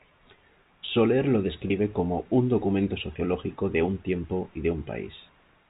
Soler lo describe como "un documento sociológico de un tiempo y de un país".